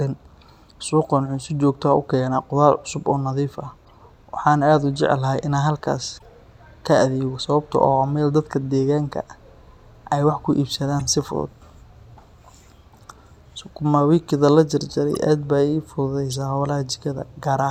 karin, waxan jeclahay in an halkas ka adhegto oo meel dadka deganka ee wax ku ibsadhan si fuduud sukuma wiki tha la jar jare waxee I fududeysa holaha jikadha